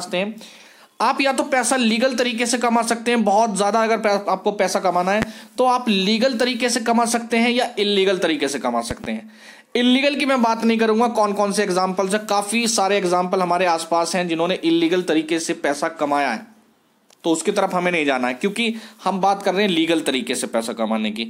रास्ते हैं आप या तो पैसा लीगल तरीके से कमा सकते हैं बहुत ज़्यादा अगर आपको पैसा कमाना है तो आप लीगल तरीके से कमा सकते हैं या इलीगल तरीके से कमा सकते हैं इलीगल की मैं बात नहीं करूंगा कौन कौन से एग्जाम्पल है काफ़ी सारे एग्जाम्पल हमारे आसपास हैं जिन्होंने इलीगल तरीके से पैसा कमाया है तो उसकी तरफ हमें नहीं जाना है क्योंकि हम बात कर रहे हैं लीगल तरीके से पैसा कमाने की